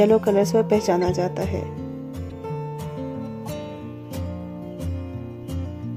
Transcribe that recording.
yellow colour से वह पहचाना जाता है